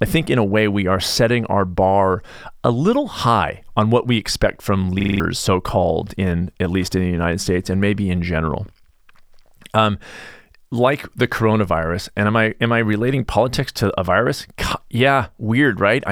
I think in a way we are setting our bar a little high on what we expect from leaders, so called, in at least in the United States and maybe in general. Um, like the coronavirus, and am I am I relating politics to a virus? Yeah, weird, right? I